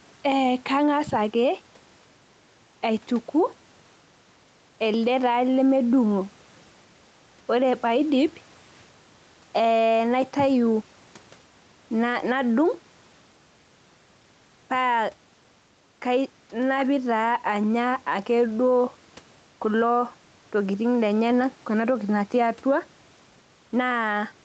Kang'asa ake aituku, ele taa lemedung'o. Ore paidip, naitayu nadung', pa napik taa anya duo kulo tokiting lenyanak enatoki natii atua, naa